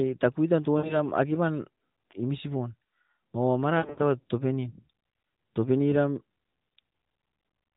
ai takuitam tuniram akiban tan imisibon, pau amara mataut topenin, topeniram